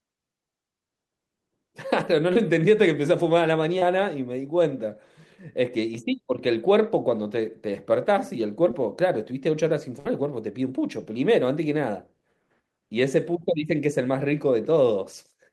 Claro, no lo entendí hasta que empecé a fumar a la mañana y me di cuenta. Es que, y sí, porque el cuerpo cuando te, te despertás y el cuerpo, claro, estuviste ocho horas sin fumar, el cuerpo te pide un pucho, primero, antes que nada. Y ese pucho dicen que es el más rico de todos.